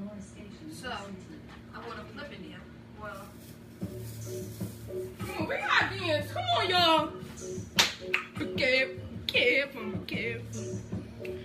station. So, I want to flip it now. Well. Come on, we got this. Come on, y'all. Careful, careful, careful.